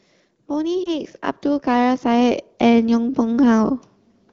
Bonny Hicks Abdul Kadir Syed and Yong Pung How